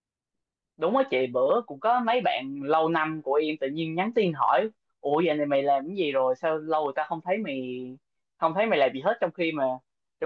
đúng á chị bữa cũng có mấy bạn lâu năm của em tự nhiên nhắn tin hỏi ủa vậy này mày làm cái gì rồi sao lâu người ta không thấy mày không thấy mày làm gì hết trong khi mà trong